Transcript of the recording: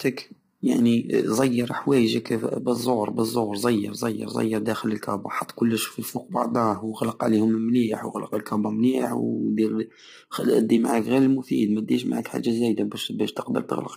كابتك يعني صير حواجك بزور بزور صير صير صير داخل الكابة حط كلش فوق بعضاه وغلق عليهم مليح وغلق الكابة مليه ودير- ودي معاك غير المفيد ومديش معاك حاجة زايدة بش تقدر تغلق